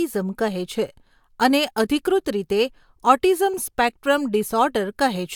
autism કહે છે અને અધિકૃત રીતે ઓટીઝમ સ્પેક્ટ્રમ ડીસઓર્ડર કહે